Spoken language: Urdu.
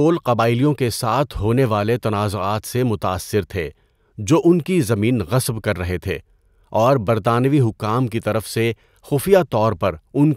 کول قبائلیوں کے ساتھ ہونے والے تنازعات سے متاثر تھے جو ان کی زمین غصب کر رہے تھے اور برطانوی حکام کی طرف سے خفیہ طور پر ان